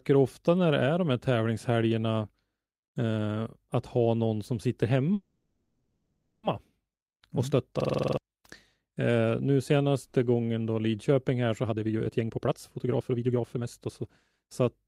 ofta när det är de här tävlingshelgerna eh, att ha någon som sitter hemma och mm. stöttar. Eh, nu senaste gången då Lidköping här så hade vi ju ett gäng på plats, fotografer och videografer mest och så att